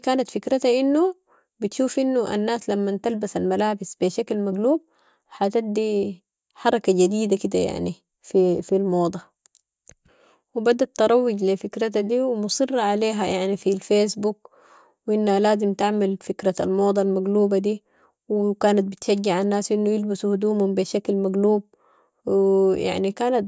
كانت فكرتا انو بتشوف انو الناس لما تلبس الملابس بشكل مقلوب حتدي حركة جديدة كده يعني في في الموضة وبدت تروج لي فكرتها دي ومصرا عليها يعني في الفيسبوك وانها لازم تعمل فكرة الموضة المقلوبة دي وكانت بتشجع الناس انو يلبسوا هدومهم بشكل مقلوب و يعني كانت